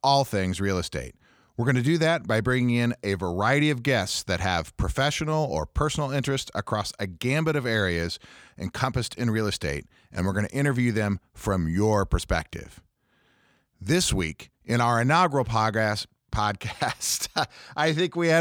all things real estate. We're going to do that by bringing in a variety of guests that have professional or personal interest across a gambit of areas encompassed in real estate, and we're going to interview them from your perspective. This week, in our inaugural podcast, podcast I think we have